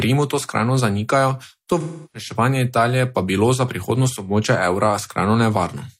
Rimu to glasno zanikajo, reševanje Italije pa bilo za prihodnost območja evra skrajno nevarno.